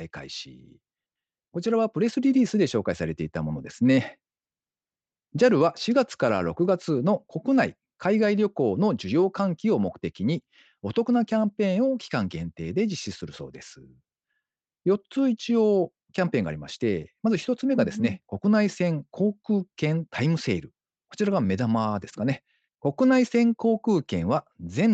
売開始。こちらはプレスリリースで紹介されていたものですね。JAL は4月から6月の国内、海外旅行の需要喚起を目的にお得なキャンペーンを期間限定で実施するそうです。4つ一応キャンペーンがありまして、まず1つ目がですね、国内線航空券タイムセール。こちらが目玉ですかね。国内線航空券は全